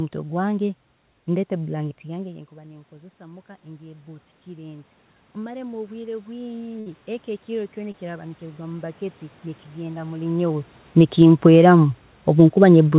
omutwe gwange nguteeke mu bulangiti yange eyi nkuba ninkozesa muka, ningyyebuutikira, maremu obwiire bwingi eki ekiro kyona eki raaba kiri mu budget nikigenda mu nyowe nikimpweeramu obu nkuba nyebuutikiire